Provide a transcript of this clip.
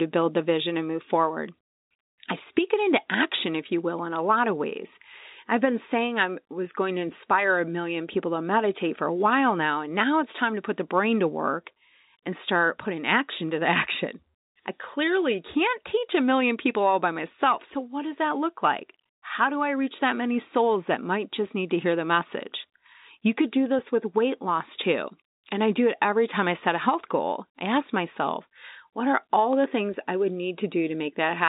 to build the vision and move forward. I speak it into action, if you will, in a lot of ways. I've been saying I was going to inspire a million people to meditate for a while now, and now it's time to put the brain to work and start putting action to the action. I clearly can't teach a million people all by myself. So what does that look like? How do I reach that many souls that might just need to hear the message? You could do this with weight loss too. And I do it every time I set a health goal. I ask myself, what are all the things I would need to do to make that